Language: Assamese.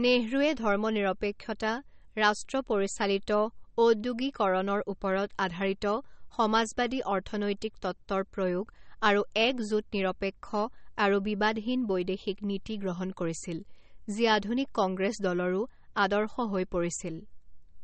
নেহৰুৱে ধৰ্মনিৰপেক্ষতা ৰাষ্ট্ৰ পৰিচালিত ঔদ্যোগিকৰণৰ ওপৰত আধাৰিত সমাজবাদী অৰ্থনৈতিক তত্ত্বৰ প্ৰয়োগ আৰু এক জোট নিৰপেক্ষ আৰু বিবাদহীন বৈদেশিক নীতি গ্ৰহণ কৰিছিল যি আধুনিক কংগ্ৰেছ দলৰো আদৰ্শ হৈ পৰিছিল।